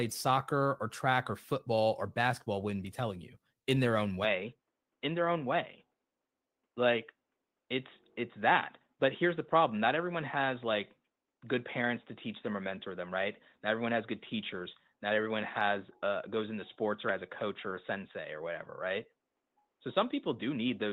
soccer or track or football or basketball, wouldn't be telling you in their own way. In their own way, like it's it's that. But here's the problem: not everyone has like good parents to teach them or mentor them, right? Not everyone has good teachers. Not everyone has uh, goes into sports or as a coach or a sensei or whatever, right? So some people do need those self